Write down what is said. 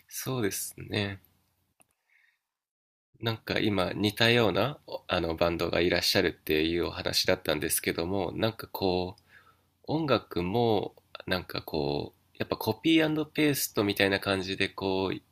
そうですね。なんか今似たようなおあのバンドがいらっしゃるっていうお話だったんですけども、なんかこう音楽もなんかこうやっぱコピーペーストみたいな感じでこう